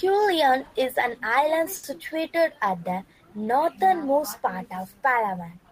Culion is an island situated at the northernmost part of Palawan.